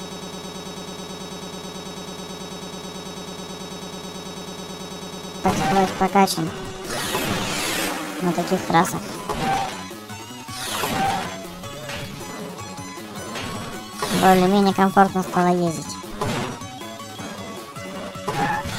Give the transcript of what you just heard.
так сказать, прокачан. На таких трассах. Более-менее комфортно стало ездить.